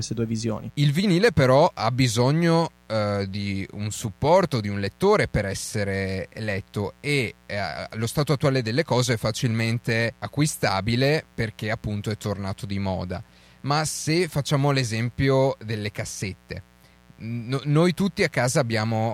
queste due visioni. Il vinile, però, ha bisogno eh, di un supporto di un lettore per essere letto e eh, lo stato attuale delle cose è facilmente acquistabile perché appunto è tornato di moda. Ma se facciamo l'esempio delle cassette, no, noi tutti a casa abbiamo